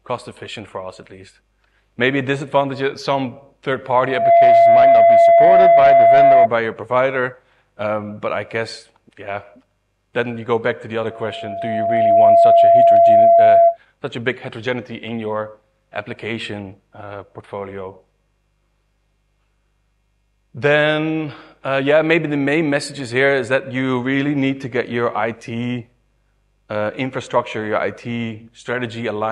cost efficient for us at least. Maybe a disadvantage, some third-party applications might not be supported by the vendor or by your provider. Um, but I guess, yeah, then you go back to the other question: Do you really want such a heterogene, uh, such a big heterogeneity in your application uh, portfolio? Then, uh, yeah, maybe the main messages here is that you really need to get your IT uh, infrastructure, your IT strategy aligned